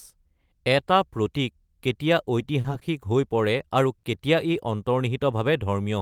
এটা প্ৰতীক কেতিয়া ঐতিহাসিক হৈ পৰে আৰু কেতিয়া ই অন্তৰ্নিহিতভাৱে ধৰ্মীয়